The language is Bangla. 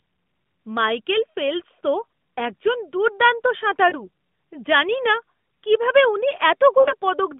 মাইকেল ফেলপস তো একজন দুর্দান্ত সাঁতারু। জানি না কীভাবে উনি এতগুলো পদক